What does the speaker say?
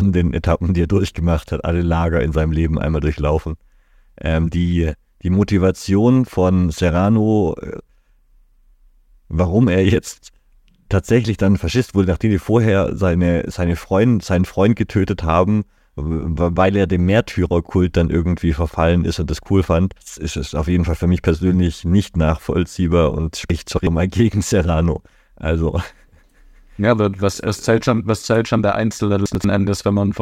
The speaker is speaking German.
von den Etappen, die er durchgemacht hat, alle Lager in seinem Leben einmal durchlaufen. Ähm, die, die Motivation von Serrano, äh, warum er jetzt tatsächlich dann Faschist wurde, nachdem die vorher seine, seine Freund, seinen Freund getötet haben, weil er dem Märtyrerkult dann irgendwie verfallen ist und das cool fand, das ist es auf jeden Fall für mich persönlich nicht nachvollziehbar und spricht schon mal gegen Serrano. Also ja, was, was, zählt schon, was zählt schon der Einzelne letzten Endes, wenn man vom